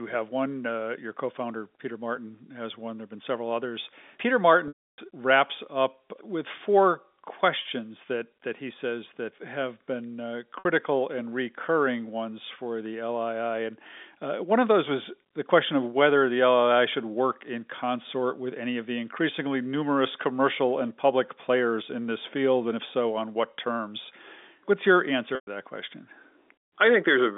have one uh, your co-founder peter martin has one there have been several others peter martin's wraps up with four questions that that he says that have been uh, critical and recurring ones for the lii and uh, one of those was the question of whether the lii should work in consort with any of the increasingly numerous commercial and public players in this field and if so on what terms what's your answer that question I think there's a